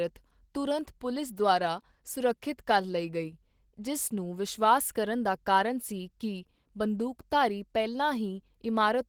ਤੁਰੰਤ ਪੁਲਿਸ ਦੁਆਰਾ ਸੁਰੱਖਿਅਤ ਕਰ ਲਈ ਗਈ, ਜਿਸ ਨੂੰ ਵਿਸ਼ਵਾਸ ਕਰਨ ਦਾ ਕਾਰਨ ਸੀ ਕਿ ਬੰਦੂਕਧਾਰੀ ਪਹਿਲਾਂ ਹੀ ਇਮਾਰਤ